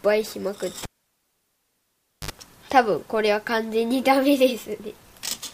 敗しまくって多分これは完全にダメですね